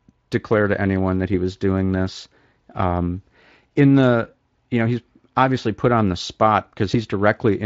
declare to anyone that he was doing this. Um, in the, you know, he's obviously put on the spot because he's directly